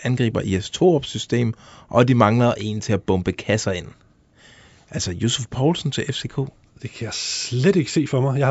angriber i s 2 system, og de mangler en til at bombe kasser ind. Altså, Josef Poulsen til FCK. Det kan jeg slet ikke se for mig. Jeg har